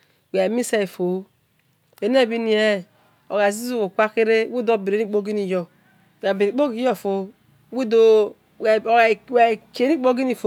wemisseafio anvinio orazuqoqoku here wedubiromikipaqini yo weaibirikoqiyofo wedu weaikunkoqifio